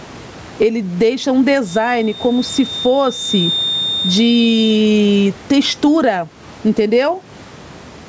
Ele deixa um design como se fosse de textura, entendeu?